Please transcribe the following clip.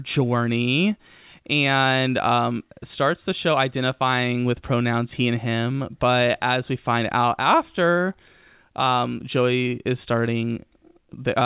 journey and um, starts the show identifying with pronouns he and him. But as we find out after, um, Joey is starting the,